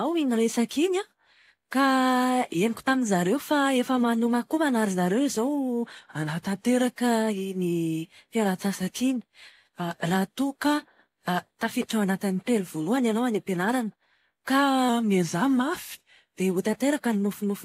iny resaka iny an, ka henoko tamin-dry zareo fa efa manomankomana ry zareo izao hanatanteraka iny fialan-tsasatra iny. Raha toa ka tafiditra ao anatin'ny telo voalohany ianao any am-pianarana. Ka miezaha mafy dia hotanteraka ny nofinofinao.